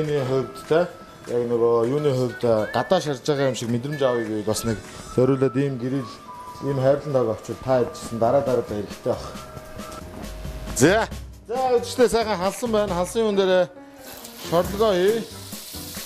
хээний хувьд те яг нөгөө юуны хувьд гадаа шарж байгаа юм шиг мэдрэмж авъя гэвэл бас нэг зориулаад ийм гэрэл ийм хайрлан даг авчвал та ижсэн дараа дараа да хэрэгтэй баг. За. За өчтөө сайхан халсан байна. Халсан юм дээр шорлогоо хий.